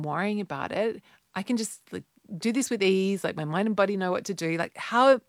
worrying about it. I can just like do this with ease like my mind and body know what to do like how